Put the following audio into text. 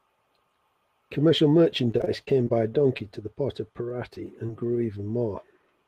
Commercial merchandise came by donkey to the port of Parati and grew even more.